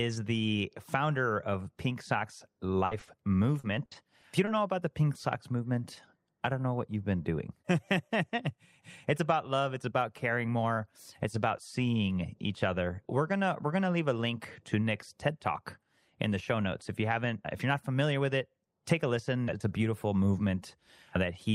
is the founder of Pink Socks Life Movement. If you don't know about the Pink Socks Movement, I don't know what you've been doing. it's about love, it's about caring more, it's about seeing each other. We're going to we're going to leave a link to Nick's TED Talk in the show notes. If you haven't if you're not familiar with it, take a listen. It's a beautiful movement that he